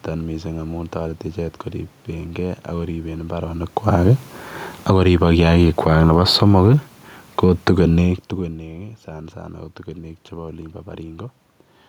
nitoon missing amuun taretii ichegeet kiribeen kei ak kiribeen mbaronik kwaak akoribaak kiagik kwaak nebo somok ii ko tugeneek sana sana ko tugeneek chebo olimpo baringo